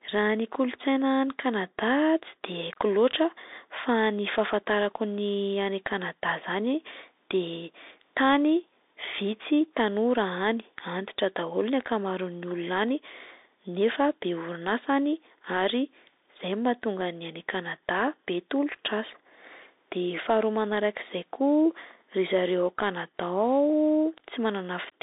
Raha ny kolontsaina any Kanada tsy de haiko loatra fa ny fahafantarako ny any Kanada izany de tany vitsy tanora any, antitra daholo ny ankamaroan'ny olona any nefa be orinasa any ary izay no mahatonga ny any Kanada be tolotr'asa, de faharoa manarak'izay koa ry zareo ao Kanada ao o tsy manana ny